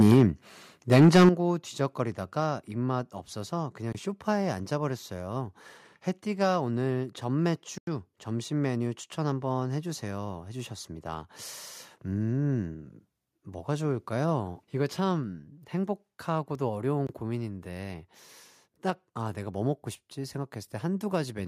냉장고 뒤적거리다가 입맛 없어서 그냥 쇼파에 앉아버렸어요. 해띠가 오늘 전매추 점심 메뉴 추천 한번 해주세요. 해주셨습니다. 음, 뭐가 좋을까요? 이거 참 행복하고도 어려운 고민인데, 딱, 아, 내가 뭐 먹고 싶지 생각했을 때 한두 가지